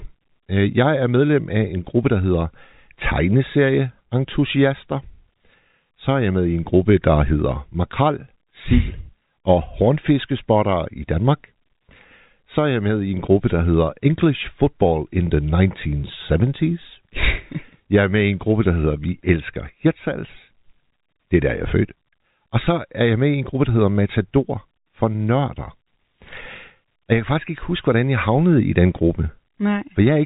Øh, jeg er medlem af en gruppe, der hedder Tegneserie Entusiaster. Så er jeg med i en gruppe, der hedder Makral, Sild og Hornfiskespottere i Danmark. Så er jeg med i en gruppe, der hedder English Football in the 1970s. Jeg er med i en gruppe, der hedder Vi elsker Hirtshals. Det er der, jeg er født. Og så er jeg med i en gruppe, der hedder Matador for nørder. Og jeg kan faktisk ikke huske, hvordan jeg havnede i den gruppe. Nej. For jeg er ikke